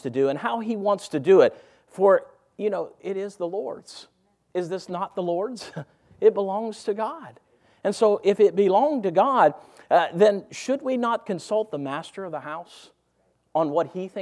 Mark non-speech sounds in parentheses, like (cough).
to do and how he wants to do it. For, you know, it is the Lord's. Is this not the Lord's? (laughs) It belongs to God. And so, if it belonged to God, uh, then should we not consult the master of the house on what he